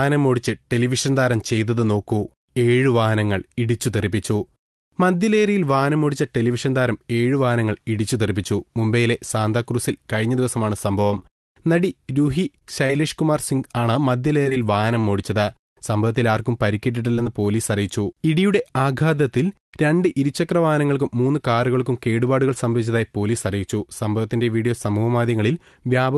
ഓടിച്ച് ടെലിവിഷൻ താരം ചെയ്തത് നോക്കൂ ഏഴു വാഹനങ്ങൾ ഇടിച്ചു തെറിപ്പിച്ചു മദ്യലേരിയിൽ വാനമോടിച്ച ടെലിവിഷൻ താരം ഏഴു വാഹനങ്ങൾ ഇടിച്ചു തെറിപ്പിച്ചു മുംബൈയിലെ സാന്താക്രൂസിൽ കഴിഞ്ഞ ദിവസമാണ് സംഭവം നടി രൂഹി ശൈലേഷ് കുമാർ സിംഗ് ആണ് മദ്യലേരിയിൽ ഓടിച്ചത് സംഭവത്തിൽ ആർക്കും പരിക്കേറ്റിട്ടില്ലെന്ന് പോലീസ് അറിയിച്ചു ഇടിയുടെ ആഘാതത്തിൽ രണ്ട് ഇരുചക്രവാഹനങ്ങൾക്കും മൂന്ന് കാറുകൾക്കും കേടുപാടുകൾ സംഭവിച്ചതായി പോലീസ് അറിയിച്ചു സംഭവത്തിന്റെ വീഡിയോ സമൂഹമാധ്യമങ്ങളിൽ വ്യാപകമായി